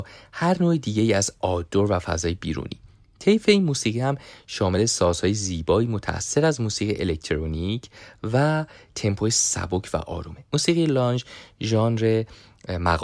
هر نوع دیگه از آدور و فضای بیرونی طیف این موسیقی هم شامل سازهای زیبایی متأثر از موسیقی الکترونیک و تمپوی سبک و آرومه موسیقی لانج ژانر مغازه